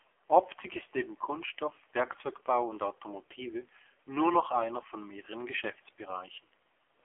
Optik ist neben Kunststoff, Werkzeugbau und Automotive nur noch einer von mehreren Geschäftsbereichen.